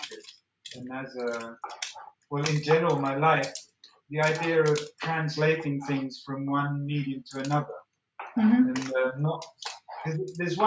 artist and as a, well, in general, my life, the idea of translating things from one medium to another. Mm-hmm. And uh, not, there's